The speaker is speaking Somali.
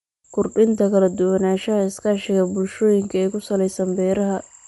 Kordhinta kala duwanaanshaha iskaashiga bulshooyinka ee ku salaysan beeraha.